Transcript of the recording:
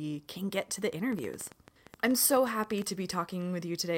we can get to the interviews. I'm so happy to be talking with you today